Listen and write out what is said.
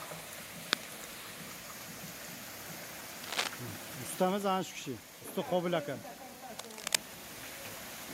ustamiz ana shu kishi usta qobil aka